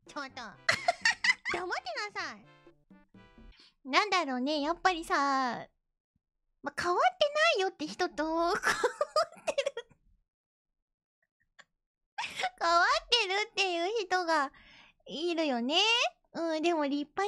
ちょっと。黙ってなさい。なんだろうね、やっぱりさ、まあ、変わってないよって人と、がいるよね。うん、でも立派